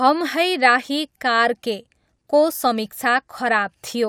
हम है राही कार के को समीक्षा खराब थियो।